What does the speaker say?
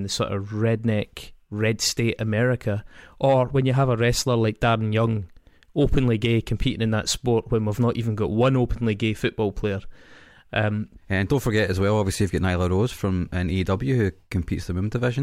the sort of redneck, red state America, or when you have a wrestler like Darren Young, openly gay, competing in that sport when we've not even got one openly gay football player. Um, and don't forget as well, obviously you've got Nyla Rose from an AEW who competes the women's division,